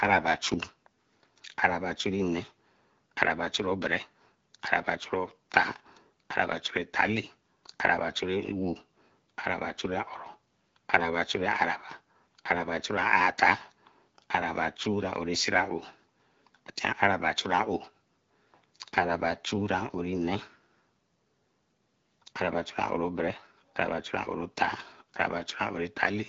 Araba chu, araba chu nne, araba chu bere araba chu otar, araba chu talle, araba chu ewo. araba chu oro, araba chu araba, araba chu atar, araba chu siraou, araba chu aowe, araba chu ore nne, araba chu ore bere. araba chu ore araba,